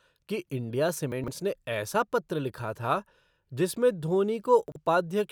कि India Cements ने ऐसा पत्र लिखा था जिसमें धोनी को उपाध्यक्ष